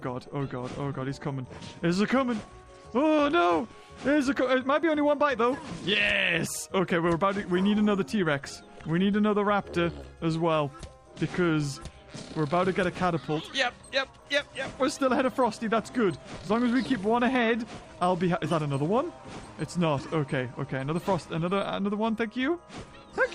God. Oh, God. Oh, God. He's coming. Is he coming? Oh, no. There's a. It might be only one bite though. Yes. Okay, we're about. To, we need another T-Rex. We need another raptor as well, because we're about to get a catapult. Yep, yep, yep, yep. We're still ahead of Frosty. That's good. As long as we keep one ahead, I'll be. Is that another one? It's not. Okay, okay. Another frost. Another another one. Thank you. Thank